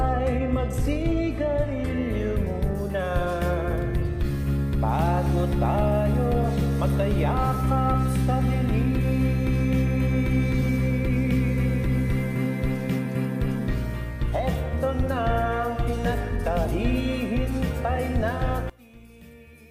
ay magsigarilyo muna Bago tayo magkayakap sa dilim Eto na ang pinagtahihin tatay natin